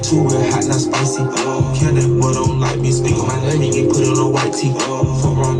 too real hot, not spicy. Oh, care that boy don't like me. Speak on my name get put on a white tee. Oh, fuck around,